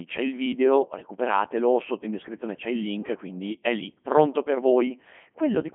c'è il video, recuperatelo, sotto in descrizione c'è il link, quindi è lì, pronto per voi. Quello di